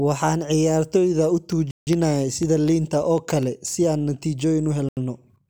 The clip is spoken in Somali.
Waxaan ciyaartoyda u tuujinayay sida liinta oo kale si aan natiijooyin u helno.""